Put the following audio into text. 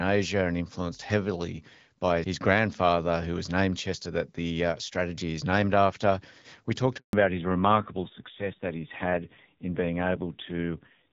Asia and influenced heavily by his grandfather, who was named Chester, that the uh, strategy is named after. We talked about his remarkable success that he's had in being able to,